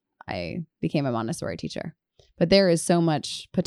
I became a Montessori teacher. But there is so much